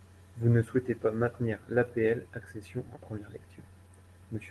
Vous ne souhaitez pas maintenir l’APL accession en première lecture, monsieur